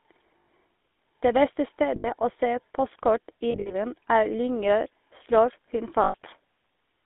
- Det beste stedet å se postkort-idyllen, er Lyngør, slår hun fast.